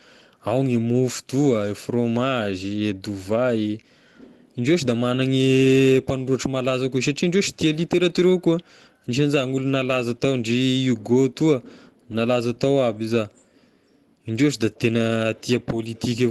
ao ny mofo toa, e frômazy, dovay, indreo-shy da magnany mpanoratry malaza koa satria ndreo-shy tia literatiora avao koa anisan'ny olo nalaza tao ndry Hugo toa, nalaza tao aby izà, indreo-shy da tegna tia pôlitika